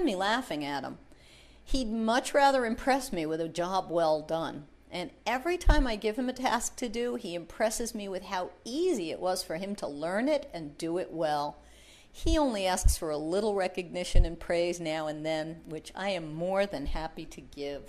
me laughing at him. He'd much rather impress me with a job well done. And every time I give him a task to do, he impresses me with how easy it was for him to learn it and do it well. He only asks for a little recognition and praise now and then, which I am more than happy to give.